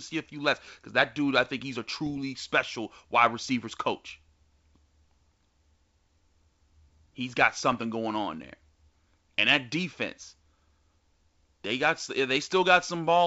to see a few less because that dude, I think he's a truly special wide receivers coach. He's got something going on there, and that defense, they got they still got some ballers